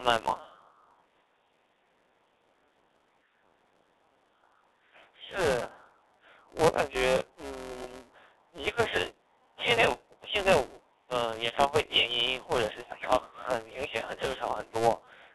慢嘛。是，我感觉，嗯，一个是现在现在我，嗯、演唱会电音或者是假唱很明显、很正常很多。